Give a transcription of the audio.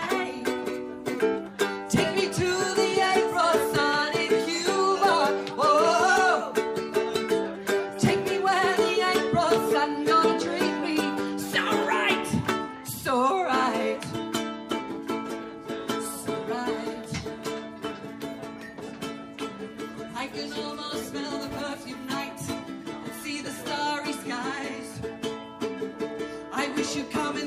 right, so right. I can almost smell the perfume night and see the starry skies. I wish you'd come in